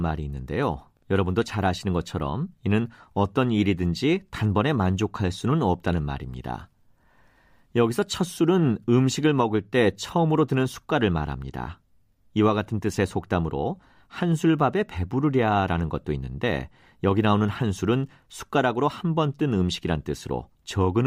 말이 있는데요. 여러분도 잘 아시는 것처럼 이는 어떤 일이든지 단번에 만족할 수는 없다는 말입니다. 여기서 첫 술은 음식을 먹을 때 처음으로 드는 숟갈을 말합니다. 이와 같은 뜻의 속담으로 한술밥에 배부르랴 라는 것도 있는데 여기 나오는 한술은 숟가락으로 한 번 뜬 음식이란 뜻으로 적은